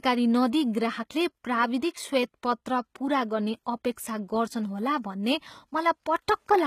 नदिई ग्राहकले प्राविधिक श्वेतपत्र पुरा गर्ने अपेक्षा गर्छन् होला भन्ने मलाई पटक्क